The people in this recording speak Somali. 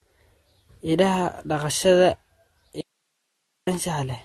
Idaha Dhaqashada anshaxa leh.